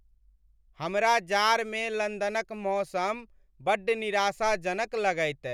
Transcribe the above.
हमरा जाड़मे लन्दनक मौसम बड्ड निराशाजनक लगैत